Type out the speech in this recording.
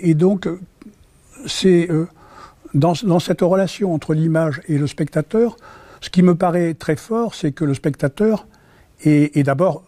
donc, c'est dans, cette relation entre l'image et le spectateur, ce qui me paraît très fort, c'est que le spectateur est, est d'abord